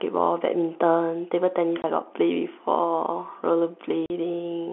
basketball badminton table-tennis I got play before rollerblading